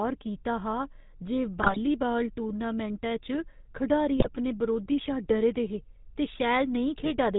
कीता हा जे वालीबाल टूर्नामैंटै च खडारी अपने बरोधी शा डरे दे हे ते शैल नेईं खेढा